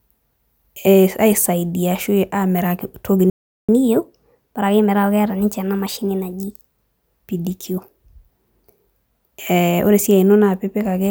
eh aisaidia ashu amiraki toki niyieu bora akeyie metaaku keeta ninche ena mashini naji PDQ ore esiai ino naa piipik ake